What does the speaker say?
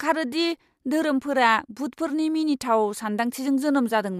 ओंखारो दि धोरोमफोरा भुतफोरनि मिनिथाव सानदांथिजों जोनोम जादोंमोन।